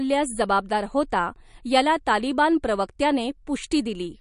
जबाबदार होता याला तालिबान प्रवक्त्याने पुष्टी दिली.